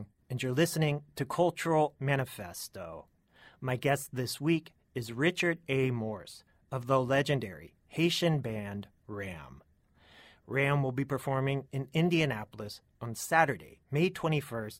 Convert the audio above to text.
and you're listening to Cultural Manifesto. My guest this week is Richard A. Morse of the legendary Haitian band Ram. Ram will be performing in Indianapolis on Saturday, May 21st,